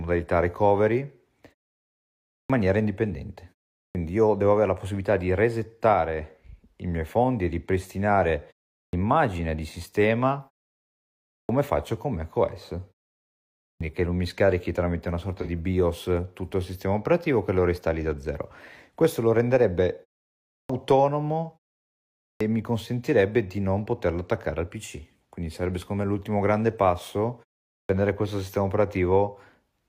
modalità recovery maniera indipendente. Quindi io devo avere la possibilità di resettare i miei fondi e ripristinare l'immagine di sistema come faccio con macOS. Quindi che non mi scarichi tramite una sorta di BIOS tutto il sistema operativo che lo ristalli da zero. Questo lo renderebbe autonomo e mi consentirebbe di non poterlo attaccare al PC. Quindi sarebbe secondo me l'ultimo grande passo per rendere questo sistema operativo